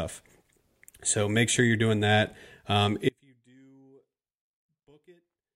stuff. So make sure you're doing that. Um, if